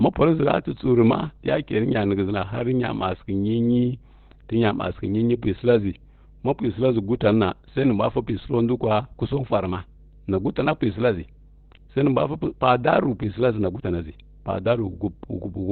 ma pwa rəʒa tsətsorə ma yakə rənya nə həʒə ma rə nya ma səghə niy niy tə nyama səghə niy niy pwi səlla ʒə mce pwi səlla ʒa gutanana sai nə mbwa fə pwi səllondə kwo kosaon pwarə ma, na gutana pwi səlla ʒa sai pa-pa dara, pa daro pwi səlla ʒa ghup ghup